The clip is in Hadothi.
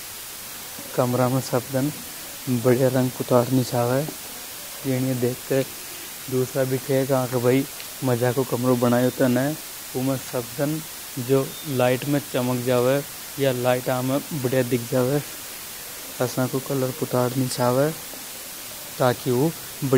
कमरा में सब दन बढ़िया रंग पुता ड़ नि चावे। ताकि ऊ